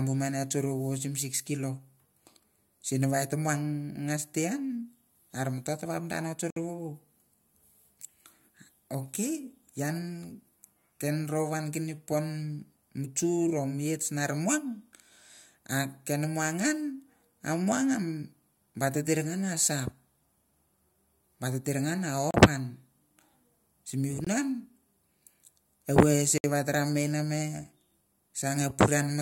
bu meneh churwowo sim 6 kilok sin wah ate moang ngaste ian areh mito tavapdano churwowo okay ian ken rowan kien i pon michur or mietah na ra moang ah ken moang an ah moang an ba titir ngen ah sap b a titir ngan an op an simiunan eh vei ehsi wah eh tranmei ngeh me sang ngen pureh an